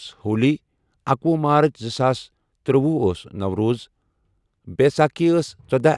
ٲس ہولی اکوُہ مارٕچ زٕ ساس ترٛوٚوُہ ٲس نوروز بایساکی ٲس ژۄدہ